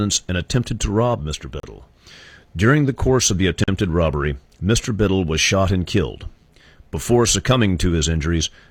and attempted to rob Mr. Biddle. During the course of the attempted robbery, Mr. Biddle was shot and killed. Before succumbing to his injuries,